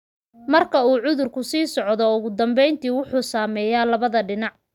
Marka uu cudurku sii socdo, ugu dambeyntii wuxuu saameeyaa labada dhinac.